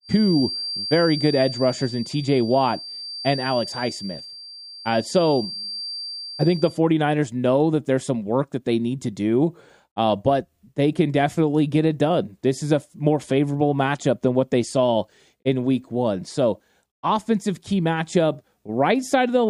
two very good edge rushers in TJ Watt and Alex Highsmith. Uh, so I think the 49ers know that there's some work that they need to do. Uh, but they can definitely get it done. This is a f- more favorable matchup than what they saw in week one. So, offensive key matchup, right side of the